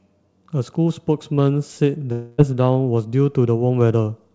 a school spokesman said the dress down was due to the warm weather